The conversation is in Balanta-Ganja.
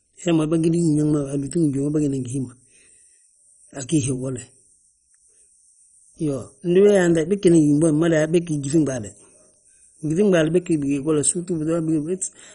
Hee ma bâgidi ngi hali ma, alúŧi ngi njuuma bâgina ngi hi ma, agi hii gole. Iyoo, ndi he yaanta haj mada yaa begi gyíŧin ɓaale, gyíŧin ɓaale begi bigii gole, sirtu bitona yaa,